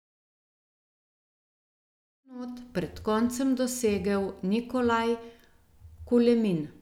Gol za zmago je devet minut pred koncem dosegel Nikolaj Kulemin.